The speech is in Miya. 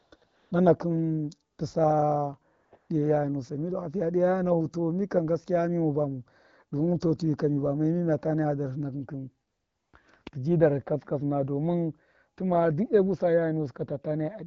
nunakṫn tṫsa dṫya yaya nusai midu ato fiya diya yaya nafu to mikam gaskiya mima bamau dumin tṫwika mi bamai mi miya naya darhṫ nakṫ, kṫn lṫji darhṫ katsṫ katsṫna domin tṫma du e busa yaya nusu tata naya a